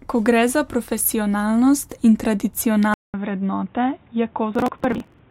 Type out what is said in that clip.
Ko gre za profesionalnost in tradicionalne vrednote, je kozorog prvi.